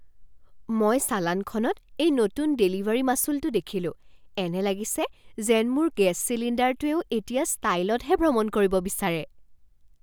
মই চালানখনত এই নতুন ডেলিভাৰী মাচুলটো দেখিলোঁ। এনে লাগিছে যেন মোৰ গেছ চিলিণ্ডাৰটোৱেও এতিয়া ষ্টাইলতহে ভ্ৰমণ কৰিব বিচাৰে!